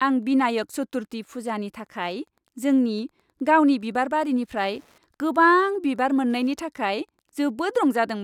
आं बिनायक चतुर्थी फुजानि थाखाय जोंनि गावनि बिबारबारिनिफ्राय गोबां बिबार मोन्नायनि थाखाय जोबोद रंजादोंमोन।